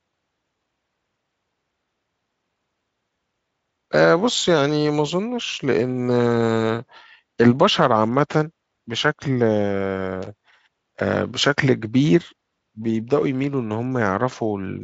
آه، بص يعني ما أظنش لأن آه، البشر عامة بشكل آه، آه، بشكل كبير بيبدأوا يميلوا ان هم يعرفوا